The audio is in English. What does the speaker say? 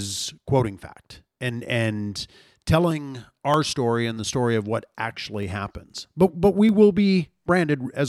quoting fact and and telling our story and the story of what actually happens. But but we will be branded as